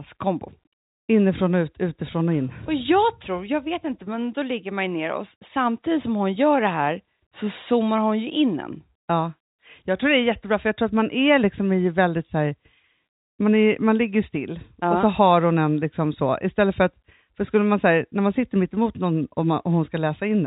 kombo. Inifrån och ut, utifrån och in. Och jag tror, jag vet inte, men då ligger man ju ner och samtidigt som hon gör det här så zoomar hon ju in en. Ja, jag tror det är jättebra för jag tror att man är liksom i väldigt så här, man, är, man ligger still ja. och så har hon en liksom så, istället för att för skulle man här, när man sitter mitt emot någon och, man, och hon ska läsa in